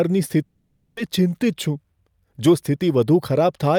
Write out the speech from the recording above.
સ્થિતિને ચિંતિત છું. જો સ્થિતિ વધુ ખરાબ થાય